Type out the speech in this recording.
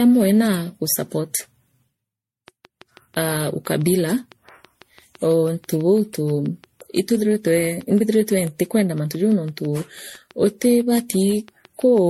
ntiamwe na gusupport aa ukabila jau nontu utibatii kuu